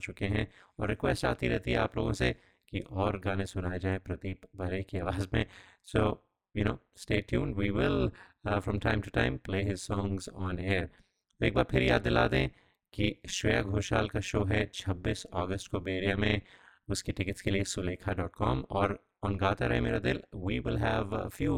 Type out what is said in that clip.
चुके हैं और रिक्वेस्ट आती रहती है आप लोगों से कि और गाने सुनाए जाएं प्रदीप बरे की आवाज़ में so you know stay tune we will from time to time play his songs on air तो एक बार फिर याद दिला दें कि श्रेया घोषाल का शो है 26 अगस्त को बेरिया में उसकी टिकट्स के लिए सुलेखा डॉट कॉम और ऑन गाता रहे मेरा दिल वी विल हैव फ्यू